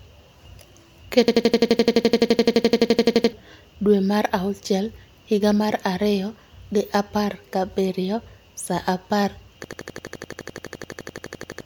Ket dwe mar auchiel higa mar ariyo gi apar gabiriyo sa apar